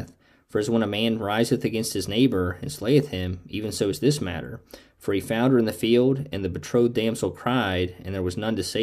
For as when a man riseth against his neighbor and slayeth him, even so is this matter. For he found her in the field, and the betrothed damsel cried, and there was none to save